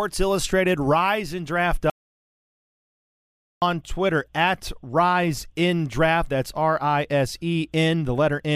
Illustrated, risendraft.com. on Twitter at Rise in Draft. That's R I S E N, the letter